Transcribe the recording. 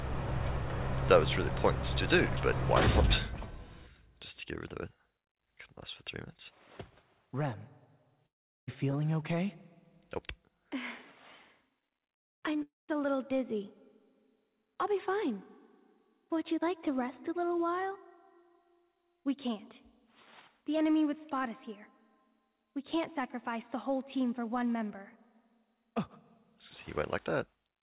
that was really pointless to do, but why not? Just to get rid of it. Couldn't last for three minutes. Rem, feeling okay? I'm a little dizzy. I'll be fine. Would you like to rest a little while? We can't. The enemy would spot us here. We can't sacrifice the whole team for one member. Oh, he went like that.